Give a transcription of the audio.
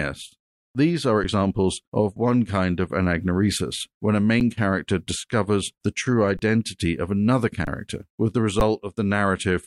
Emmaus. These are examples of one kind of anagnorisis, when a main character discovers the true identity of another character, with the result of the narrative